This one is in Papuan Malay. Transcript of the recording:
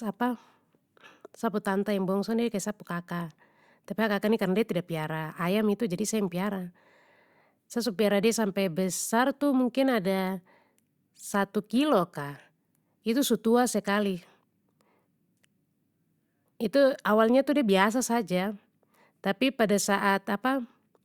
apa, sa pu tanta yang bungsu ni ke sa pu kaka, tapi a kaka ni karna de tidak piara ayam itu jadi sa yang piara. Sa su piara de sampe besar tu mungkin ada, satu kilo kah, itu su tua sekali. Itu awalnya tu de biasa saja tapi pada saat